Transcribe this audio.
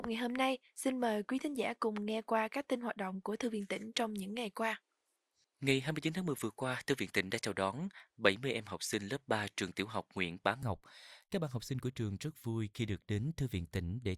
ngày hôm nay, xin mời quý thính giả cùng nghe qua các tin hoạt động của Thư viện tỉnh trong những ngày qua. Ngày 29 tháng 10 vừa qua, Thư viện tỉnh đã chào đón 70 em học sinh lớp 3 trường tiểu học Nguyễn Bá Ngọc. Các bạn học sinh của trường rất vui khi được đến Thư viện tỉnh để